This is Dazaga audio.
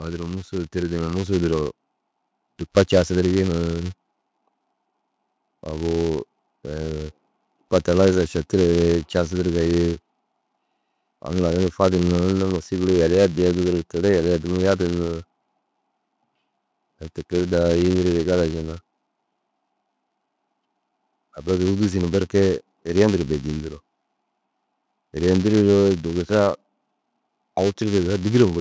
kaa duro Musuu tirdu ni Musuu duro dûpa caasidirigi ni. Agu sa talaata šetireere caasitirigii. Aŋ lau nuruu fadir ni unnu ŋôssi giruu yaliya addiya dudurii teere yalii addimuu yadin ni. Agu tike ru daa yîniriiree gabjindu. Agu duro duusu dîsu ni berke hiriye ndir bêdindiru. Hiriyendirii ni dugusa au tirduu dugusa dîgirem gora